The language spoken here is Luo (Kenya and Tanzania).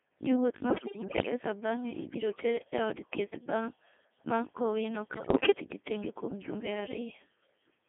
jowuoth ma piny Ingreza bang'e ibiro ter e od thieth ma Kowino ka oketgi tenge kuom jumbe ariyo